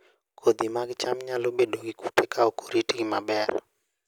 Kodhi mag cham nyalo bedo gi kute ka ok oritgi maber